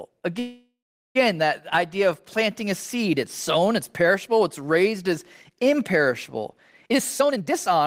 Again, that idea of planting a seed, it's sown, it's perishable, it's raised is imperishable. It is sown in dishonor,